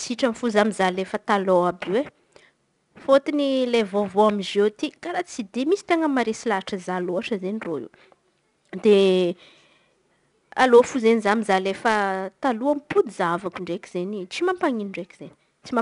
sitrany fô za mizaha efa taloha àby io e. Fôtony le vôvô amizô ty karà tsy de misy ten̈a maharesy lahatra za lôtry izen̈y reo. De alô fô izen̈y za mizaha le fa talôha bôka zahavako ndreky tsy mampanino lôtry tsy